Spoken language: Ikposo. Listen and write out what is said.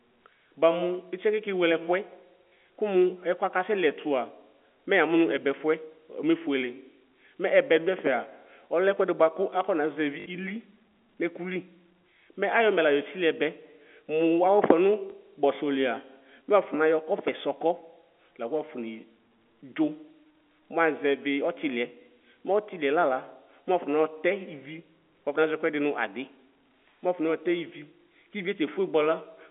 bʋamʋ itiɛ kekewele ɛkʋɛ kʋmʋ ɛkʋɛ kasʋ liɛtʋa mɛ yamʋ nʋ ɛbɛfʋɛ mefʋele mɛ ɛbɛ dʋɛfɛa ɔlɛ ɛkʋɛdi bʋakʋ afɔnazɛvi ili nɛkʋli mɛ ayɔ mɛ la nesili ɛbɛ mʋ awʋfʋɛ nʋ kpɔsɔ lia mɛ wafɔnayɔ kɔfɛsɔlɔ lakʋ wafɔnedzo mazɛvi ɔtiliɛ mɛ ɔtiliɛ lala mʋ wafɔnatɛ ivi wafɔnazɔ ɛkʋɛdi nʋ adi mʋ wafɔnɔtɛ ivi kivie tefʋe bʋala